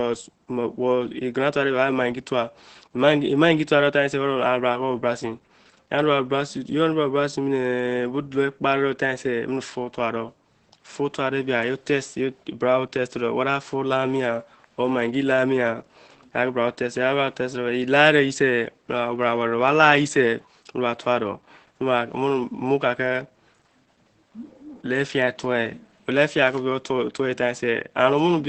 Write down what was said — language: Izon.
tuwa. maggi doh-fimi-ne or maggi lie me sei